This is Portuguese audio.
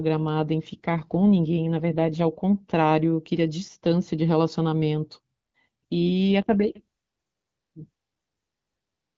programada em ficar com ninguém, na verdade, ao contrário, eu queria distância de relacionamento. E acabei